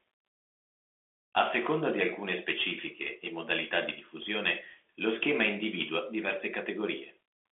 A seconda di alcune specifiche e modalità di diffusione, lo schema individua diverse categorie.